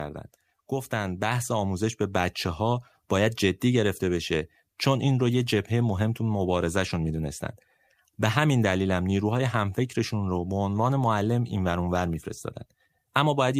کردند. گفتند بحث آموزش به بچه ها باید جدی گرفته بشه چون این رو یه جبهه مهم تو می دونستند. به همین دلیلم نیروهای همفکرشون رو به عنوان معلم ور اونور میفرستادن. اما باید